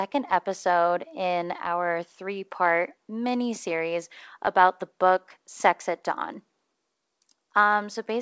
second episode in our three part mini series about the book Sex at Dawn. Um, so